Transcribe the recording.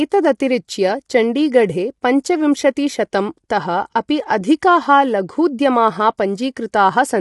एतदतिरिच्य चण्डीगढे पञ्चविंशतिशतं तः अपि अधिकाः लघूद्यमाः पञ्जीकृताः